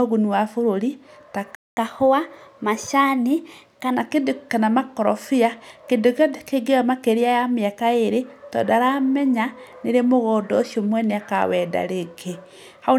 ũguni wa bũrũri ta kahũa, macani kana kĩndũ ta makorobia, kĩndũ gĩothe kĩngĩoya makĩria ya mĩaka ĩrĩ tondũ ndaramenya nĩrĩ mwene mũgũnda akawenda rĩngĩ, hau